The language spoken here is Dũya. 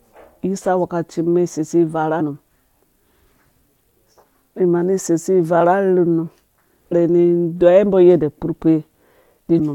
iyisa awakacim umɛn isesi ivara num ni mani seisi ivara arherhe num wɛ ni indeyiwe umbɔ yede kpurkpi unum